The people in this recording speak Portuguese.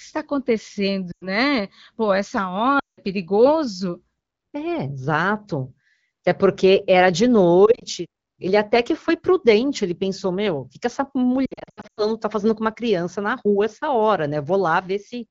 está acontecendo, né? Pô, essa hora perigoso. É, exato. Até porque era de noite. Ele até que foi prudente, ele pensou, meu, o que, que essa mulher tá falando, tá fazendo com uma criança na rua essa hora, né? Vou lá ver se